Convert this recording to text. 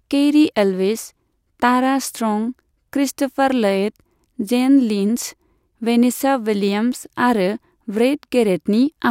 carry Elwes, Tara Strong, Christopher Lloyd, Jane Lynch, Vanessa Williams आरो Brad गैरेटनि